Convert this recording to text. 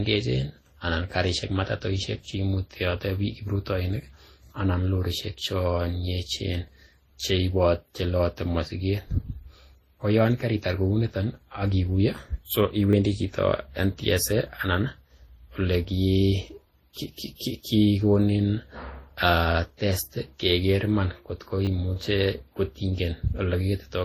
mengechen anan che matatoishek che imutate biik kiprutoinik anan lorishek chon yechen che loote mosiget. Koyon keritar kouniton ak iguye, iwendi chito NTSA anan ole kigonin testi keger iman kot ingen ole kigetito